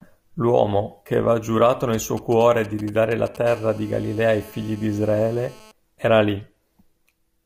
L'uomo, che aveva giurato nel suo cuore di ridare la Terra di Galilea ai figli d'Israele, era lì.